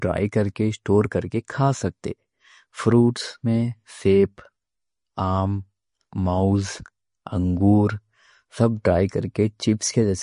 ڈرائی کر کے اسٹور کر کے کھا سکتے فروٹس میں سیب، آم، موز، انگور سب ڈرائی کر کے چپس کے جیسا